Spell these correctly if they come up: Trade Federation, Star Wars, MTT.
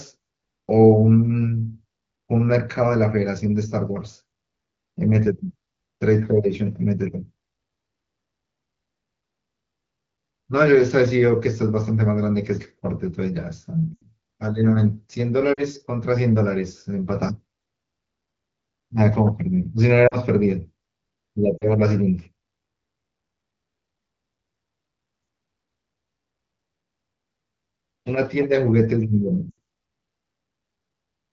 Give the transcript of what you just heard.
o un, un mercado de la Federación de Star Wars. MTT. Trade Federation. MTT. No, yo esta vez sí veo que esta es bastante más grande que el corte, entonces ya están. Vale, no, en 100 dólares contra 100 dólares, empatado. Nada, como perdido. Si no hubiéramos perdido, ya veo la siguiente. Una tienda de juguetes de